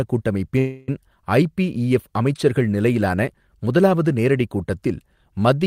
கூட்டமைப்பின் ஐபிஇஎஃப் அமைச்சர்கள் நிலையிலான முதலாவது நேரடி கூட்டத்தில் மத்திய